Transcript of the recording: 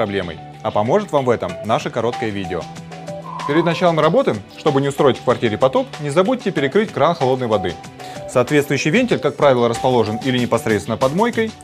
проблемой. А поможет вам в этом наше короткое видео. Перед началом работы, чтобы не устроить в квартире потоп, не забудьте перекрыть кран холодной воды. Соответствующий вентиль, как правило, расположен или непосредственно под мойкой,